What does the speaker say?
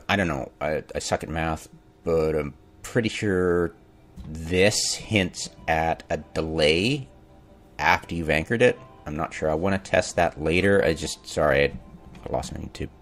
I don't know. I, I suck at math, but I'm pretty sure this hints at a delay after you've anchored it. I'm not sure. I want to test that later. I just, sorry, I lost my YouTube.